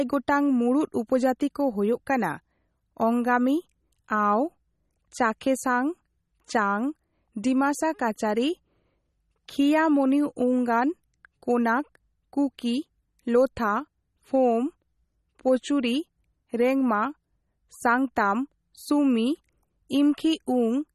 ᱢᱩᱲᱩᱫ ᱩᱯᱩᱡᱟᱹᱛᱤ ᱠᱚ ᱦᱳᱭᱳᱜ ᱠᱟᱱᱟ ᱚᱝᱜᱟᱢᱤ, ᱟᱣ, ᱪᱟᱠᱷᱮᱥᱟᱝ, ᱪᱟᱝ, ᱰᱤᱢᱟᱥᱟ ᱠᱟᱪᱟᱨᱤ, ᱠᱷᱤᱭᱟᱢᱚᱱᱤᱣᱩᱝᱜᱟᱱ, ᱠᱳᱱᱟᱠ, ᱠᱩᱠᱤ, ᱞᱳᱛᱷᱟ, ᱯᱷᱳᱢ, ᱯᱳᱪᱩᱨᱤ, ᱨᱮᱝᱢᱟ, ᱥᱟᱝᱛᱟᱢ, ᱥᱩᱢᱤ, ᱤᱢᱠᱷᱤ ᱩᱝ,